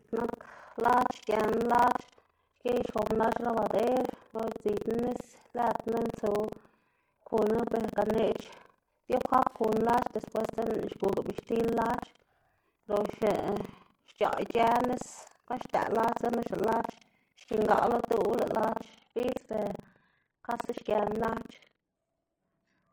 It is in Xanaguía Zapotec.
nak lac̲h̲ xgená lac̲h̲ xki ixobná lac̲h̲ labader idzibná nis lëd knu tsu, kuna be ganeꞌc̲h̲ diafab kuná lac̲h̲ después dzekna lëꞌná xguga bixtil lac̲h̲, lox xc̲h̲aꞌ ic̲h̲ë nis guꞌn xdëꞌ lac̲h̲ dzekna lox lëꞌ lac̲h̲ xkingaꞌ lo duꞌ lëꞌ lac̲h̲ xbidz, ber xkasa xgená lac̲h̲.